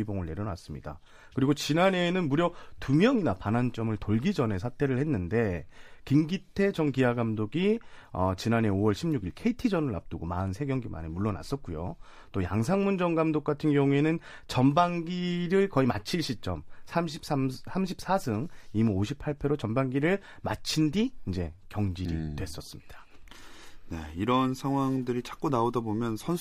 지휘봉을 내려놨습니다. 그리고 지난해에는 무려 2명이나 반환점을 돌기 전에 사퇴를 했는데 김기태 전 기아 감독이 어, 지난해 5월 16일 KT전을 앞두고 43경기 만에 물러났었고요. 또 양상문 전 감독 같은 경우에는 전반기를 거의 마칠 시점 33 34승 2무 58패로 전반기를 마친 뒤 이제 경질이 음. 됐었습니다. 네, 이런 상황들이 자꾸 나오다 보면